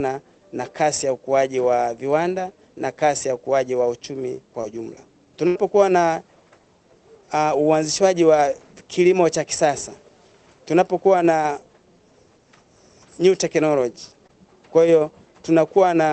na kasi ya ukuaji wa viwanda na kasi ya ukuaji wa uchumi kwa ujumla. Tunapokuwa na uh, uanzishwaji wa kilimo cha kisasa, tunapokuwa na new technology, kwa hiyo tunakuwa na